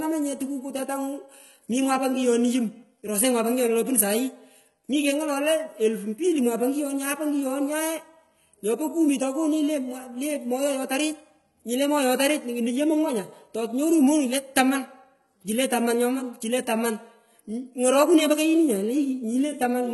tomenamanyinye tukuku tetangu mi mwapa nguyon yum mwapa nguyon wolopun saii mi kengolonoi elpu mpili mwapa nguyon nyae le nguyon nyae nyopu kumi konunyi le moyoiwo tarit nyule moyoywo tarit yomoi ngo nya tonyorunyi monung le tamah chule taman nyoman chule taman ng’ ngorokune ompo koyini nya nyini le taman